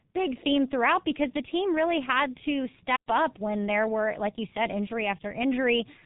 big theme throughout because the team really had to step up when there were like you said injury after injury